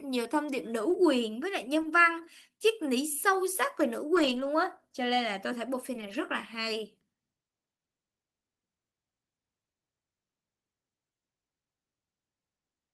là nhiều thông điệp nữ quyền với lại nhân văn, triết lý sâu sắc về nữ quyền luôn á. Cho nên là tôi thấy bộ phim này rất là hay.